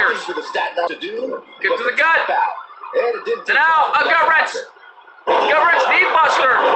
For the Staten Island to do. Get to the gut. And now a gut wrench. Gut wrench knee buster